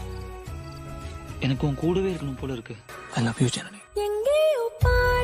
எனக்கு உன் கூடவே இருக்கணும் போல இருக்கு ஐ லவ் யூ ஜனனி